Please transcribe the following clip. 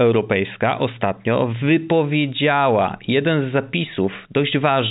Europejska ostatnio wypowiedziała jeden z zapisów, dość ważny.